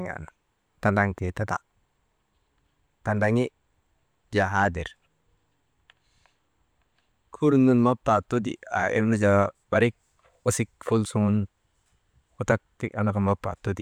an tandaŋtee tata, tandaŋi jaa haadir, fur nun mapaa tudi aa irnu jaa barik wasik fulsuŋun wudak tik an mapaa tudi